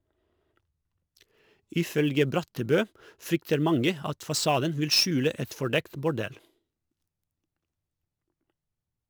Ifølge Brattebø frykter mange at fasaden vil skjule et fordekt bordell.